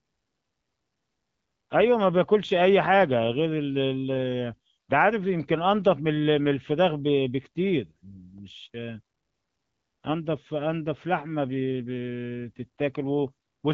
ايوه ما باكلش اي حاجه غير ال ال ده عارف يمكن انضف من ال- من الفراخ ب- بكتير مش انضف انضف لحمه ب- بتتاكل و-